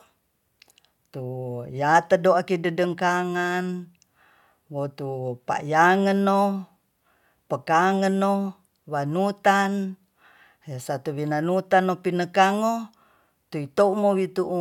tu yate do di dengkangan motu payangenno pakangenno wanutan hesatu winanutan no pinekango twi to u wi to u